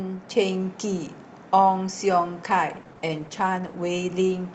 Cheng Kee Ong Siong Kai and Chan Wei Ling